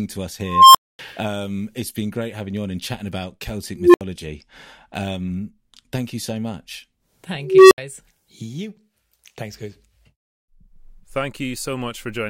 to us Um, it's been great having you on and chatting about Celtic mythology. Um, thank you so much. Thank guys. You. Thanks, guys. Thank you so much for joining